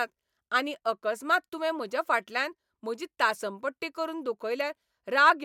आनी अकस्मात तूंवें म्हज्या फाटल्यान म्हजी तासमपट्टी करून दुखयल्यार राग